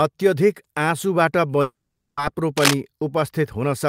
अत्यधिक आँसुबाट पाप्रो पनि उपस्थित हुन